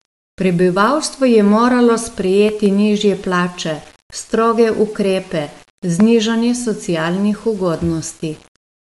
Prebivalstvo je moralo sprejeti nižje plače, stroge ukrepe, znižanje socialnih ugodnosti.